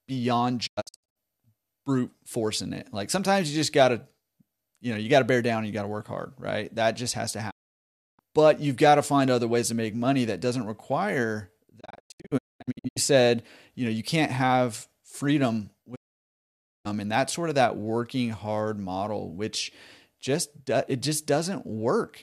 beyond just brute forcing it. Like sometimes you just got to, you know, you got to bear down and you got to work hard, right? That just has to But you've got to find other ways to make money that doesn't require that too. And I mean, you said, you know, you can't have freedom with and that's sort of that working hard model which just it just doesn't work